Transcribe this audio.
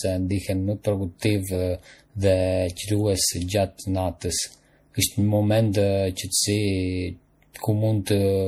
ndihem më produktiv dhe krijues gjatë natës. Është një moment qetësie ku mund të